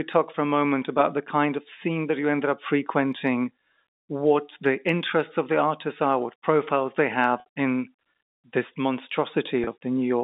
talk for a moment about the kind of scene that you ended up frequenting, what the interests of the artists are, what profiles they have in this monstrosity of the New